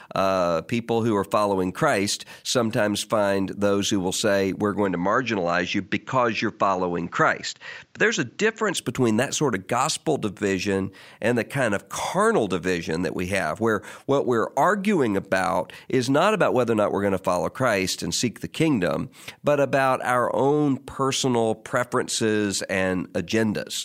uh, people who are following Christ sometimes find those who will say, we're going to marginalize you because you're following Christ. But there's a difference between that sort of gospel division and the kind of carnal division that we have have, where what we're arguing about is not about whether or not we're going to follow Christ and seek the kingdom, but about our own personal preferences and agendas.